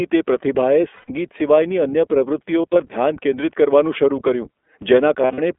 તે પ્રતિભાએ સંગીત સિવાયની અન્ય પ્રવૃત્તિઓ પર ધ્યાન કેન્દ્રિત કરવાનું શરૂ કર્યું જેના કારણે